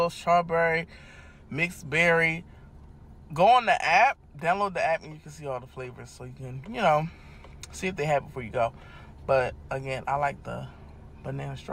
strawberry, mixed berry. Go on the app, download the app, and you can see all the flavors. So you can, you know, see if they have before you go. But again, I like the banana